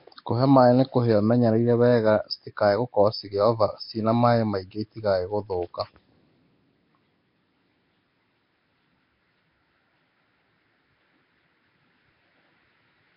Kũhe maĩ nĩ kũhe ũmenyereire wega, citikae gũkorwo ciĩna maĩ maingĩ citikae gũthũka.